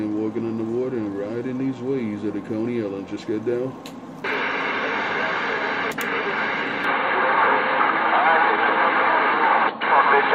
walking on the water and riding these waves of the Coney Island. Just get down.